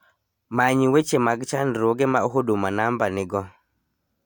Many weche mag chandruoge ma huduma number nigo